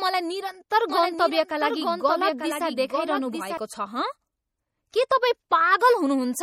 मलाई निरन्तर गन्तव्यका लागि गलत दिशा देखाइरहनु भएको छ हँ? के तपाईँ पागल हुनुहुन्छ?